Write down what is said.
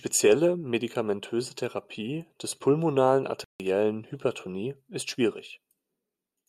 spezielle medikamentöse Therapie des pulmonalen arteriellen Hypertonie ist schwierig.